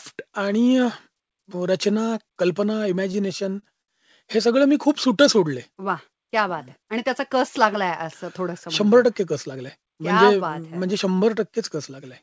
आणि रचना, कल्पना, इमॅजिनेशन हे सगळं मी खूप सुटं सोडले वा क्या बात आणि त्याचा कस लागलाय असं थोडस म्हणजे? शंभर टक्के कस लागलाय. म्हणजे बात म्हणजे शंभर टक्केच कस लागलाय.